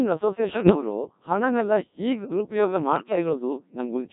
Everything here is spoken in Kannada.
ಅಸೋಸಿಯೇಷನ್ನವ್ರು ಹಣನೆಲ್ಲ ಹೀಗ್ ದುರುಪ್ಯೋಗ ಮಾಡ್ತಾ ಇರೋದು ನಂಗ್